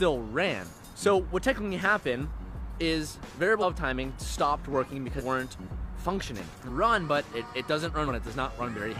still ran. So what technically happened is variable valve timing stopped working because weren't functioning. run, but it, it doesn't run and it does not run very